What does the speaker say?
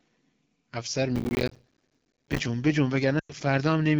افسر میگوید بجون بجون وگرنه فردا هم